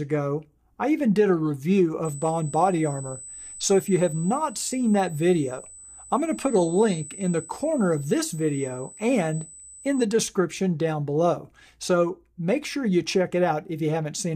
ago, I even did a review of Bohn body armor, so if you have not seen that video, I'm going to put a link in the corner of this video and in the description down below. So make sure you check it out if you haven't seen